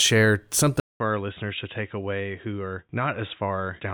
share something for our listeners to take away who are not as far down